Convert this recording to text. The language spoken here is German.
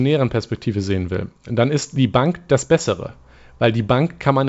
Perspektive sehen will, dann ist die Bank das Bessere. Weil die Bank kann man